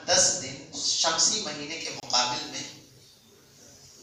دس دن شمسی مہینے کے مقابل میں